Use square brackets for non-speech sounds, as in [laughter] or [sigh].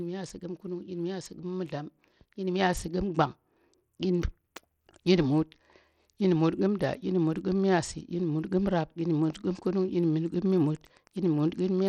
miyasi kum kunung, ɗyin myaasi ƙu̱m mu̱dlam, ɗyin miyasi kum gwang ɗyin [unintelligible] dyin mut, dyin mut ƙu̱m da, ɗyin mut ƙu̱m miyasi, ɗyin mut ƙu̱m kumung, ɗyi mu [unintelligible] ƙu̱m mut, ɗyin mut kum